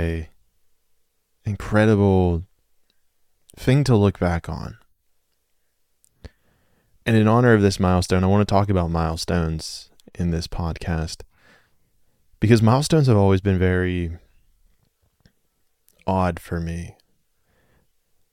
a incredible thing to look back on. And in honor of this milestone, I want to talk about milestones in this podcast because milestones have always been very odd for me.